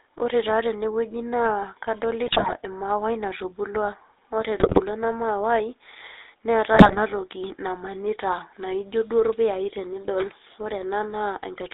,ore taa teneweji naa kadolita emauwai natubulua .Ore etubulua ena mauwai neeta enatoki namanita naijo duo irpuyai, ore ena naa